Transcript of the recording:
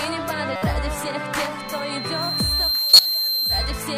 не падать Ради всех тех, кто идет с тобой рядом Ради всех